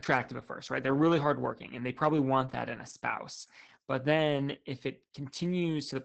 attractive at first, right? They're really hardworking and they probably want that in a spouse. But then if it continues to the